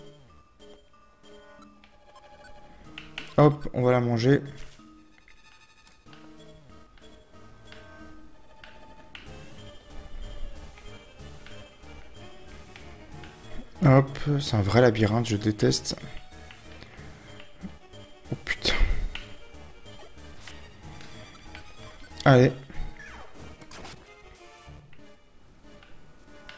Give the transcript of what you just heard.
Hop, on va la manger. Hop, c'est un vrai labyrinthe, je déteste. Oh putain. Allez,